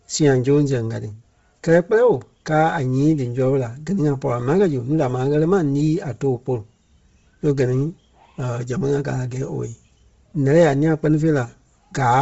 sîiŋ soŋ sɛŋ ka ti. Kɛ́lɛ kpɛlɛɛ woo gaa a nyii dí ńzɔlɔ ɓo la gɛ ni ŋa pɔra ma kɛ zu núu da ma ɣɛ́lɛ ma ńii a too pôlu. So gɛ ni zɛŋ ɓé ŋai gaa a gɛɛ owei. Ǹɛ́lɛɛ a ńîa kpɛ́ni fêi la gáa